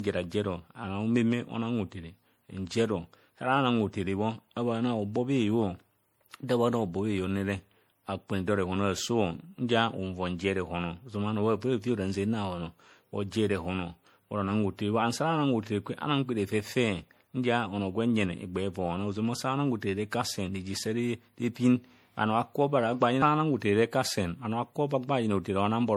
njer a rejero onọọ omeme onang hothene njer o, sa ara anang hothene bho abhaana hobo bha heyoọ nta abhạạna hobo bha heyoọ nta abhaana hobo bhaa heyona re, akpene do rehon aaso ọ nzia unvoi bhojer rehon, ozama bhanọo bhaavi bhaavi orạ nzena rahon o. Bhojer rehono, bhoro nang hothene bho and sara anang hothene anang kwe refe refe nzia onogwenjene egbee evoi onar. Ozama sa anang hothene kasen reje sare pin bhanoo bhakubho gwa agba bhayina